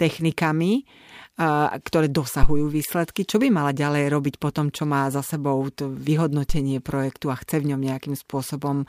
technikami, e, ktoré dosahujú výsledky. Čo by mala ďalej robiť po tom, čo má za sebou to vyhodnotenie projektu a chce v ňom nejakým spôsobom,